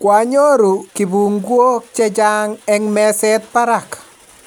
Kwanyoru kibunguok chechang eng' mezet barak